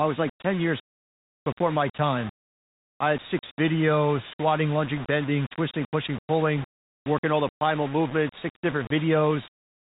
I was like 10 years before my time. I had six videos, squatting, lunging, bending, twisting, pushing, pulling, working all the primal movements, six different videos.